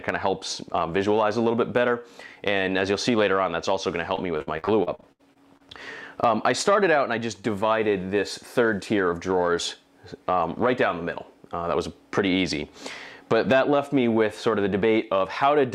kind of helps um, visualize a little bit better. And as you'll see later on, that's also going to help me with my glue up. Um, I started out and I just divided this third tier of drawers um, right down the middle. Uh, that was pretty easy. But that left me with sort of the debate of how to